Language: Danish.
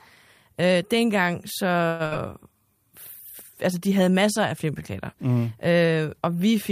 Øh, dengang så altså de havde masser af filmplakater. Mm. Øh, og vi fik